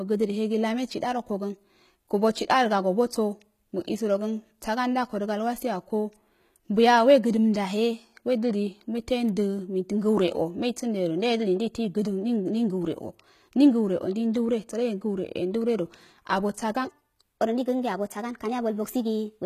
mukgado rahegi tarne chidaro kogən sobo chuda daga soboso muk usərogon saboso ndako wodəgal wabiyako biya wegəda ndahe wedili weto wendo mei gədəurewo mei budo yo muwe dili muwe a gəlwre o mainagal wure sorogi abo sagon aro meigokəngi abobangan do bolbogbidi we